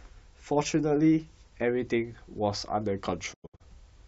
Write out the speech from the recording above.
fortunately everything was under control